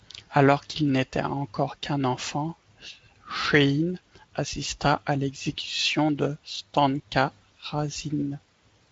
Alors qu'il n'était encore qu'un enfant, Chéine assista à l'exécution de Stenka Razine.